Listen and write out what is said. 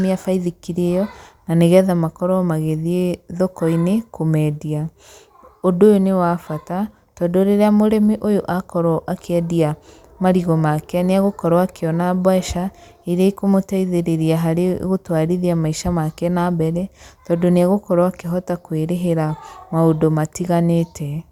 baithikiri ĩyo, na nĩ getha makorwo magĩthiĩ thoko-inĩ kũmendia. Ũndũ ũyũ nĩ wa bata tondũ rĩrĩa murĩmi ũyũ akorwo akĩendia marigũ make nĩegũkorwo akĩona mbeca iria ikũmũteithĩrĩria harĩ gũtwarithia maica make na mbere, tondũ nĩegũkorwo akĩhota kwĩrĩhĩra maũndũ matiganĩte.